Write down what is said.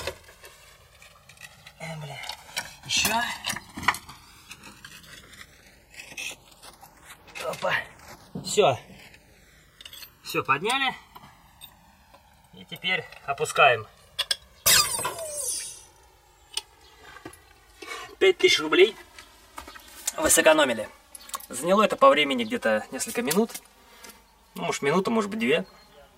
Э, бля. Еще. Опа. Все. Все, подняли. И теперь опускаем. 5000 рублей вы сэкономили. Заняло это по времени где-то несколько минут ну, может, минуту, может быть, две.